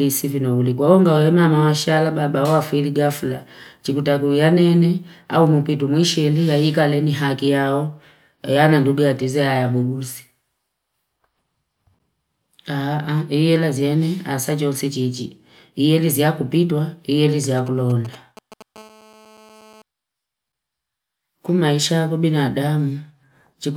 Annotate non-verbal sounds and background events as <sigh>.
ulisikiloli kwahiyo nanga shayo baba <noise> oafili gafla chikutangulia nini au nikutumi sheria ikale ni haki yao iyani ndugu atizie ayamuuguzi, <hesitation> iyela zeni asachosi chichi iyeza kupitwa iyezakulonda, kumaisha kubina damu